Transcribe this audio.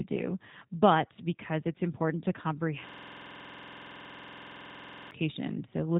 do, but because it's important to comprehend vocation? So,